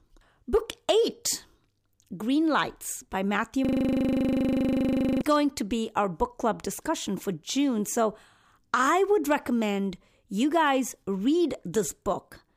Book eight, Green Lights by Matthew going to be our book club discussion for June, so I would recommend you guys read this book